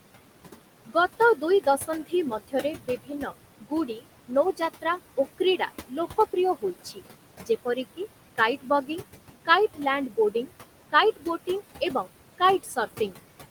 ଗତ ଦୁଇ ଦଶନ୍ଧି ମଧ୍ୟରେ ବିଭିନ୍ନ ଗୁଡ଼ି, ନୌଯାତ୍ରା ଓ କ୍ରୀଡ଼ା ଲୋକପ୍ରିୟ ହୋଇଛି, ଯେପରିକି kite buggying, kite landboarding, kite boating ଏବଂ କାଇଟ୍ ସର୍ଫିଂ ।